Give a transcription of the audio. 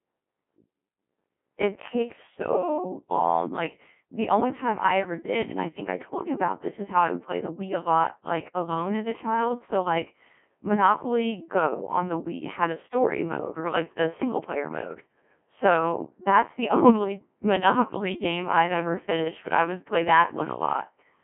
It takes so long. Like the only time I ever did, and I think I told you about this, is how I would play the Wii a lot, like alone as a child. So like Monopoly Go on the Wii had a story mode or like the single player mode. So that's the only Monopoly game I've ever finished when I was play that one a lot.